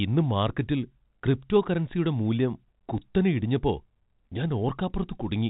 ഇന്ന് മാർക്കറ്റിൽ ക്രിപ്റ്റോകറൻസിയുടെ മൂല്യം കുത്തനെ ഇടിഞ്ഞപ്പോ, ഞാൻ ഓർക്കാപ്പുറത്ത് കുടുങ്ങി.